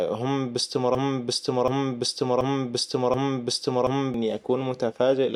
هم بإستمرار إني أكون متفاجئ